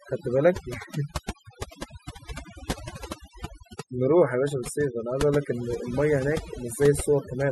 خدت بالك نروح يا باشا بالصيف انا عايز اقول لك ان الميه هناك مش زي الصور كمان